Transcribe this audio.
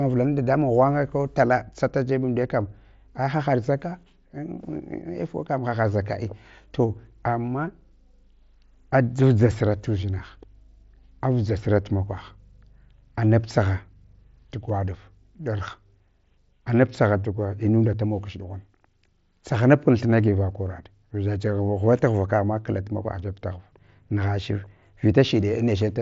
vulana dadamun ghwanga ko tala tsata jebsamdiya kam. A hahad zaka an aufuwa kan fahaɗ zaka ai to amma adʒavtʒa sura ruzinah. Af dʒu sura tu makwagh anap tsagha, tu gwaɗo dath anaptsagh, tsaghana bu kun thunagi vakoraɗ, gwazach ghva ghva kaghma wla tumakwagh jeb da ghva mughachi, vitashide, aneche